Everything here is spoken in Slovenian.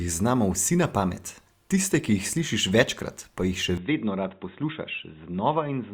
znamo vsi na pamet, tiste, ki jih slišiš večkrat, pa jih še vedno rad poslušaš, znova in